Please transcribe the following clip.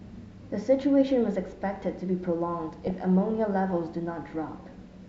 the situation was expected to be prolonged if ammonia Levels do not drop